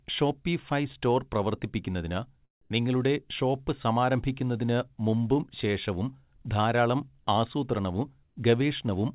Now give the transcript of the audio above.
Shopify store പ്രവർത്തിപ്പിക്കുന്നതിന്, നിങ്ങളുടെ shop സമാരംഭിക്കുന്നതിന് മുമ്പും ശേഷവും ധാരാളം ആസൂത്രണവും ഗവേഷണവും